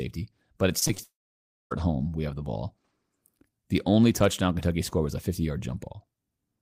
safety, but it's 16 at home. We have the ball. The only touchdown Kentucky scored was a 50 yard jump ball.